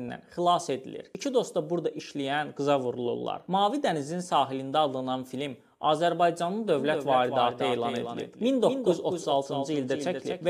xilas edilir. İki dost da burada işləyən qıza vurulurlar. Mavi dənizin sahilində adlanan film Azərbaycanın dövlət varidatı elan edilib. 1936-cı ildə çəkilib və